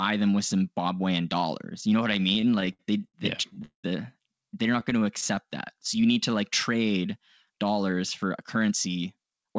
buy them with Zimbabwean dollars. You know what I mean? Like they, they yeah. the they're not going to accept that. So you need to like trade dollars for a currency or